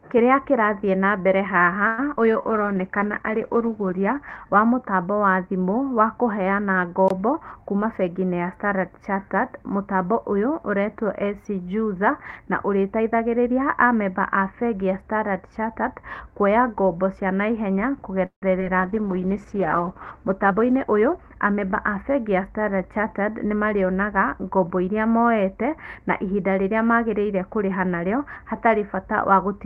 Kĩrĩa kĩrathiĩ na mbere haha, ũyũ ũronekana arĩ ũrugũria, wa mũtambo wa thimũ, wa kũheana ngombo kuma bengi-inĩ ya Standard Chartered. Mũtambo ũyũ ũretwo SC JUZA na ũrĩteithagĩrĩria amemba a bengi ya standard chartered kuoya ngombo cia na ihenya kũgerera thimũ-inĩ ciao. Mũtambo-inĩ uyũ, amemba a bengi ya standard chartered nĩ marĩonaga ngombo iria moete na ihinda rĩrĩa magĩrĩire kũrĩha narĩo hatarĩ bata wa gũtinda